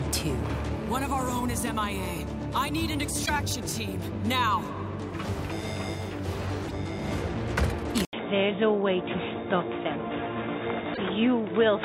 too. One of our own is MIA. I need an extraction team, now! If there's a way to stop them, you will